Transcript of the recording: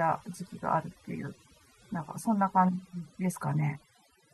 た時期があるっていう、なんかそんな感じですかね。